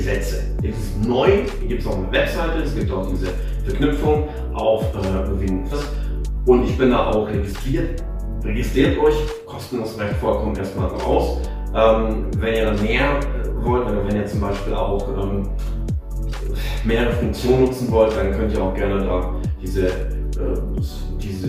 LX-Gesetze. Es ist neu, hier gibt es auch eine Webseite, es gibt auch diese Verknüpfung auf äh, das. Und ich bin da auch registriert. Registriert euch, kostenlos Recht vollkommen erstmal raus. Ähm, wenn ihr mehr äh, wollt, oder wenn ihr zum Beispiel auch ähm, mehrere Funktionen nutzen wollt, dann könnt ihr auch gerne da diese, äh, dieses